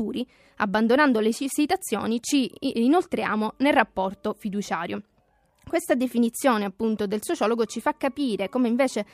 abbandonando le citazioni, ci inoltriamo nel rapporto fiduciario. Questa definizione appunto del sociologo ci fa capire come invece